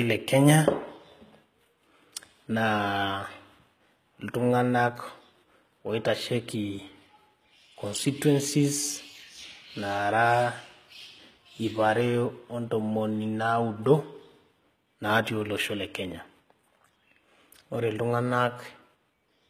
le kenya naa iltung'anak oitasheki constituencies naara iip are ontomoni naudo natii olosho le kenya ore iltung'anak